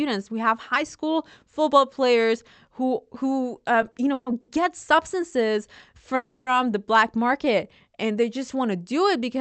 students, we have high school football players who who uh, you know get substances from the black market, and they just want to do it